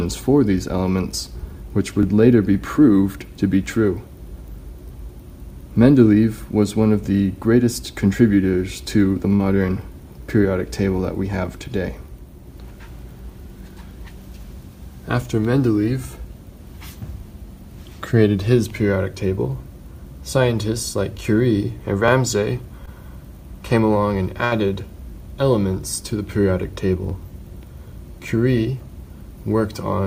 for these elements, which would later be proved to be true. Mendeleev was one of the greatest contributors to the modern periodic table that we have today. After Mendeleev created his periodic table, scientists like Curie and Ramsay came along and added elements to the periodic table. Curie worked on